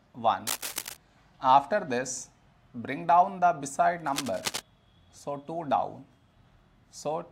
1. After this, bring down the beside number, so 2 down, so